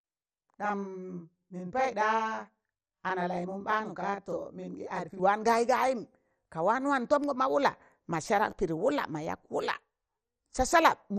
ɗam mịn payụk ɗaa ana laị mụn ɓaanụ ka to mịn ga ad pị waan gayị gayịm ka waan wantọmgọ ma wụla ma sẹẹrak pịdị wụla ma yak wụla sasalap mụ